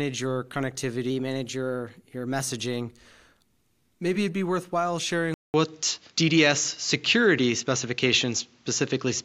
your connectivity, manage your, your messaging. Maybe it'd be worthwhile sharing what DDS security specifications specifically